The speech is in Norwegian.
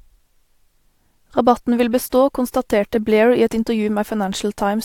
- Rabatten vil bestå, konstaterte Blair i et intervju med Financial Times